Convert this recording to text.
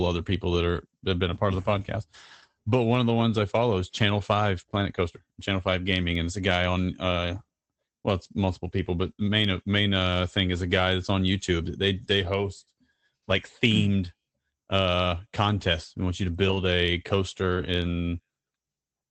other people that are that have been a part of the podcast. But one of the ones I follow is Channel Five Planet Coaster, Channel Five Gaming, and it's a guy on. Uh, well, it's multiple people, but main main uh, thing is a guy that's on YouTube. They they host like themed uh, contests. We want you to build a coaster in